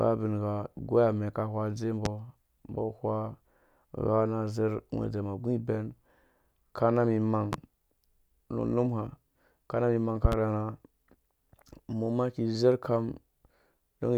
aghabin gha agoi amɛ̃ aka ahwa azowe mbɔ ahwa, aghana azer, angwẽdzɛn agũ ibɛn akana mum imang nu unum hã akana mum imang aka rharha umum uma izer ukam saboda